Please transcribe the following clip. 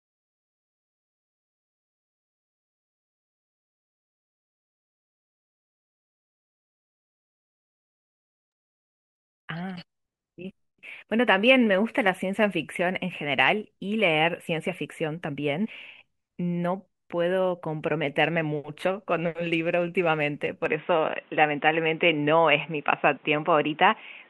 Ah, sí. Bueno, también me gusta la ciencia ficción en general y leer ciencia ficción también. No puedo comprometerme mucho con un libro últimamente, por eso lamentablemente no es mi pasatiempo ahorita,